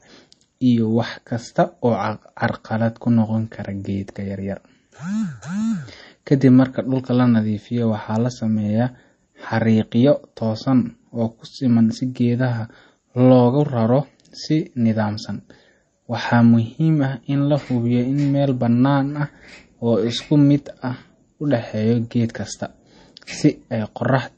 iyo wax kasta oo carqalad ku noqon kara geedka yar yar. Kadib marka dhulka la nadiifiyo, waxaa la sameeyaa xariiqyo toosan oo siman si geedaha loogu raro si nidaamsan. Waxaa muhiim ah in la hubiyo in meel bannaan oo isku mid ah uu u dhexeeyo geed kasta, si ay qorraxda